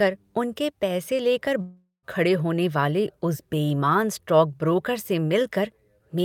उनके पैसे लेकर खड़े होने वाले उस बेईमान स्टॉकब्रोकर से मिलकर